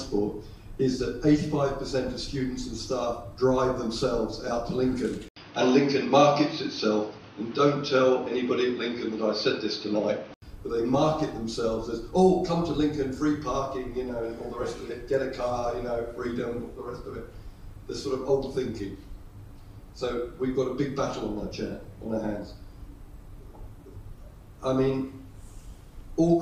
transport is that 85% of students and staff drive themselves out to Lincoln, and Lincoln markets itself, and don't tell anybody at Lincoln that I said this tonight, but they market themselves as, oh, come to Lincoln, free parking, you know, and all the rest of it, get a car, you know, freedom, all the rest of it. The sort of old thinking. So we've got a big battle on our chair on their hands. I mean, all